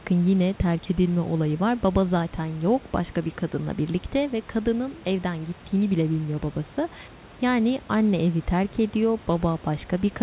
Bakın yine terk edilme olayı var. Baba zaten yok başka bir kadınla birlikte ve kadının evden gittiğini bile bilmiyor babası. Yani anne evi terk ediyor, baba başka bir